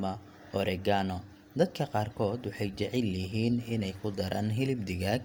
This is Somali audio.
ama oregano. Dadka qaarkood waxay jecel yihiin inay ku daraan hilib digaag,